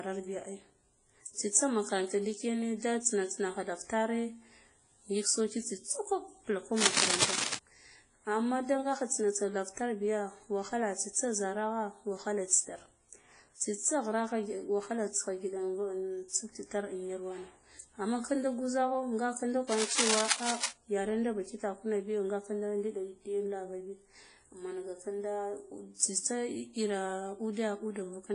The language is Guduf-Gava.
biya ai tsatsa makaranta medicine da tsitsa lava tare ngik soki tsitsa kwoɓ bu bule makaranta amma ndaga kha intsine tsine laratu biya wakhala tatsa ye zarakha wahila wuti tar tasa ghiregha unbelita ka ngiɗe invuk tsibtsi tar in yarwa amma kinda gwuzakho nga kinda kwar cewa ah yarenda ba kitakho na biyo ga kinda diɗa da kvana biyo manga ka kinda tsitsa inya udeh ude man kinda